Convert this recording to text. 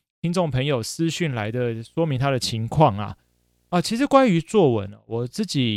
听众朋友私讯来的，说明他的情况啊啊！其实关于作文我自己